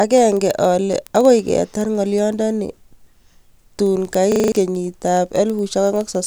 agangen ale akoi keetar ng'oliondo ni taab koit kenyiit 2030